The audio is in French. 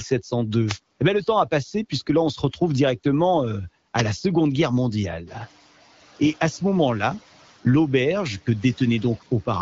1702. Eh ben, le temps a passé puisque là, on se retrouve directement euh, à la Seconde Guerre mondiale. Et à ce moment-là, l'auberge que détenait donc